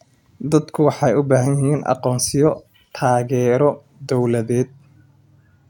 Dadku waxay u baahan yihiin aqoonsiyo taageero dawladeed.